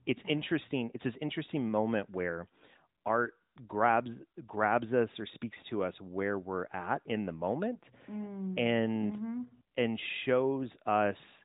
it's interesting it's this interesting moment where art grabs grabs us or speaks to us where we're at in the moment mm. and mm-hmm. and shows us